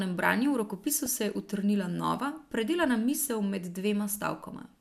branju v rokopisu se je utrnila nova, predelana misel med dvema stavkoma.